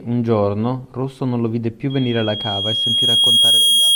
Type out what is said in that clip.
un giorno, Rosso non lo vide più venire alla cava e sentì raccontare dagli altri